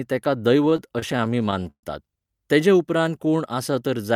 तेका दैवत अशे आमी मानतात. तेजे उपरांत कोण आसा जर जायत,